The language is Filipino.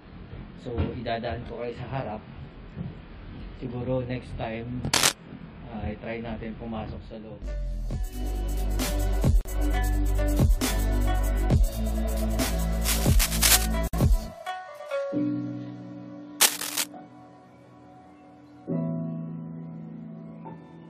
so idadaan ko kayo sa harap siguro next time uh, ah, try natin pumasok sa loob